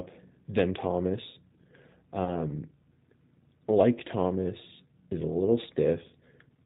than Thomas. Um, like Thomas, is a little stiff